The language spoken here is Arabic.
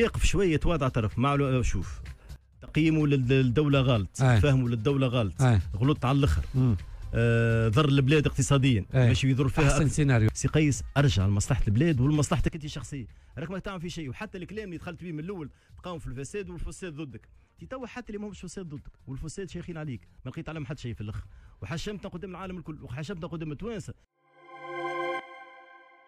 يقف شويه يتواضع طرف مع آه، شوف تقييمه للدوله غلط أيه. فهمه للدوله غلط أيه. غلط على الاخر آه ضر البلاد اقتصاديا أيه. باش يضر فيها احسن سيناريو سي قيس ارجع لمصلحه البلاد ولمصلحتك انت شخصيا راك ما تعمل في شيء وحتى الكلام اللي دخلت به من الاول تقاوم في الفساد والفساد ضدك انت توا حتى اللي ماهمش فساد ضدك والفساد شيخين عليك ما لقيت عليهم حد شيء في الاخر وحشمتنا قدام العالم الكل وحشمتنا قدام التوانسه